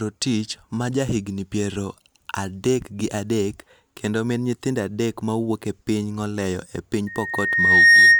Cherotich, ma jahigni piero adek gi adek, kendo min nyithindo adek mawuok e piny Ngoleyo e piny Pokot ma Ugwe,